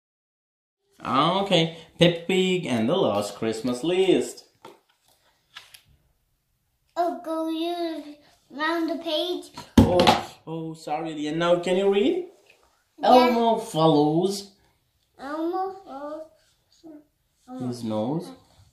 to read. Ah, okay, Peppa Pig and the Lost Christmas List. Oh, go you round the page. Oh, oh, sorry, dear. Now, can you read? Yeah. Elmo follows. Elmo follows. His nose